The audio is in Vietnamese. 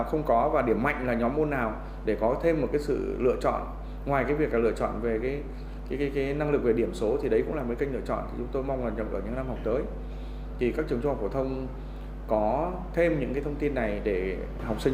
không có và điểm mạnh là nhóm môn nào để có thêm một cái sự lựa chọn ngoài cái việc là lựa chọn về cái cái, cái, cái năng lực về điểm số thì đấy cũng là một kênh lựa chọn thì chúng tôi mong là trong ở những năm học tới thì các trường trung học phổ thông có thêm những cái thông tin này để học sinh